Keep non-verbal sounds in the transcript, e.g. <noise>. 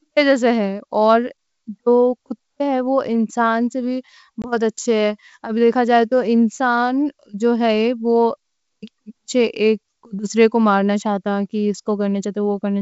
جیسے ہیں اور جو کتے ہیں وہ۔ انسان سے بھی بہت اچھے ہیں ابھی دیکھا جائے تو انسان جو ہے وہ <hesitation> کے دوسرے۔ کو مارنا چاہتا کہ اس کو کرنا چاہتا وہ کرنا